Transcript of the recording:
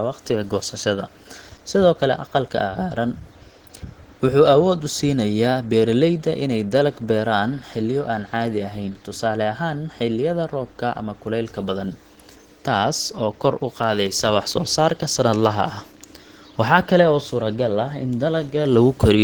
waqtiga goosashada. Sidoo kale, aqalka cagaaran wuxuu awood u siinayaa beeraleyda inay dalag beeraan xilliyo aan caadi ahayn, tusaale ahaan xilliyada roobka ama kulaylka badan, taas oo kor u qaadaysa wax-soosaarka sanadlaha ah. Waxaa kale oo suuragal ah in dalagga lagu koriyo